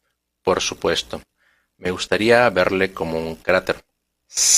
Por supuesto, me gustaría verle como un cráter. ¡ sí!